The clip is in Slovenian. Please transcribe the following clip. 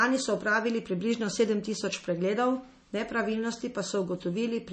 Lani so opravili približno sedem tisoč pregledov, nepravilnosti pa so ugotovili